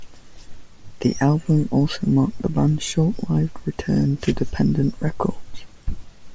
The album also marked the band's short-lived return to Dependent Records.